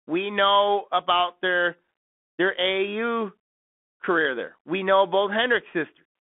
We know about their their AAU career there. We know both Hendricks sisters